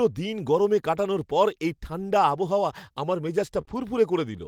দিন গরমে কাটানোর পর, এই ঠাণ্ডা আবহাওয়া আমার মেজাজটা ফুরফুরে করে দিল।